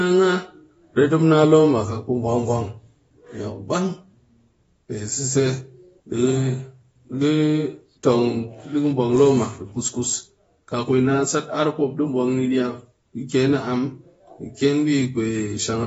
ngaa-ngaa ret mop na loo mak a ku vwang-vwang ku naya kubang, pe seize bɨ kɨ tong te deke vwang loo mak dɨ kus-kus kaku na'a sat ar mop de vwang ni ɗɨ di mu ken a am di ken be sang